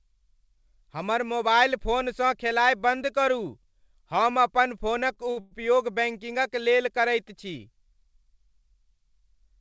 हमर मोबाइल फोनसँ खेलायब बन्द करू। हम अपन फोनक उपयोग बैंकिंगक लेल करैत छी।